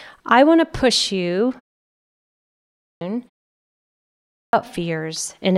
I want to push you afternoon about fears in